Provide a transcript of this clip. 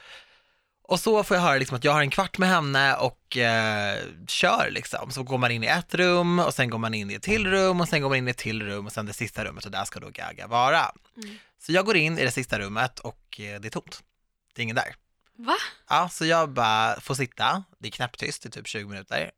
Och så får jag höra liksom att jag har en kvart med henne och eh, kör liksom. Så går man in i ett rum och sen går man in i ett till rum och sen går man in i ett till rum och sen det sista rummet och där ska då Gaga vara. Mm. Så jag går in i det sista rummet och eh, det är tomt. Det är ingen där. Va? Ja, så jag bara får sitta, det är knäpptyst i typ 20 minuter